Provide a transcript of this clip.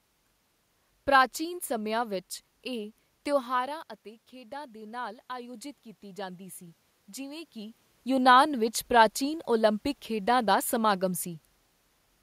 ਪ੍ਰਾਚੀਨ ਸਮਿਆਂ ਵਿੱਚ, ਇਹ ਤਿਉਹਾਰਾਂ ਅਤੇ ਖੇਡਾਂ ਦੇ ਨਾਲ ਆਯੋਜਿਤ ਕੀਤੀ ਜਾਂਦੀ ਸੀ, ਜਿਵੇਂ ਕਿ ਯੂਨਾਨ ਵਿੱਚ ਪ੍ਰਾਚੀਨ ਓਲੰਪਿਕ ਖੇਡਾਂ ਦਾ ਸਮਾਗਮ ਸੀ।